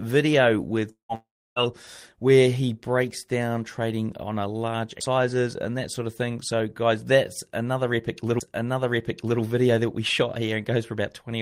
video with Tom well where he breaks down trading on a large sizes and that sort of thing. So, guys, that's another epic little video that we shot here and goes for about 20